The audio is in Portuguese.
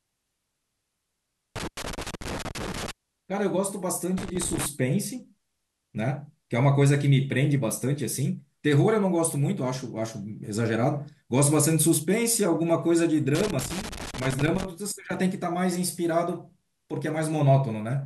Cara, eu gosto bastante de suspense, né? Que é uma coisa que me prende bastante, assim. Terror eu não gosto muito, acho, acho exagerado. Gosto bastante de suspense, alguma coisa de drama, assim, mas drama tu- você já tem que estar mais inspirado porque é mais monótono, né?